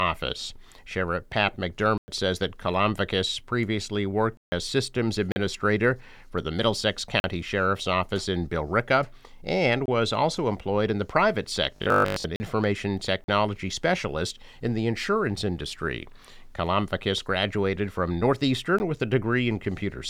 Office. Sheriff Pat McDermott says that Kalamvakis previously worked as Systems Administrator for the Middlesex County Sheriff's Office in Billerica and was also employed in the private sector as an information technology specialist in the insurance industry. Kalamvakis graduated from Northeastern with a degree in computer